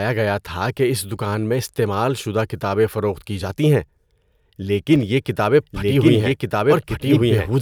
گیا تھا کہ اس دکان میں استعمال شدہ کتابیں فروخت کی جاتی ہیں لیکن یہ کتابیں پھٹی ہوئی ہیں اور کتنی بیہودہ